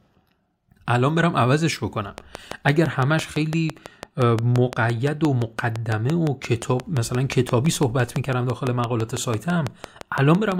الان برم عوضش بکنم اگر همش خیلی مقید و مقدمه و کتاب مثلا کتابی صحبت میکردم داخل مقالات سایتم الان برم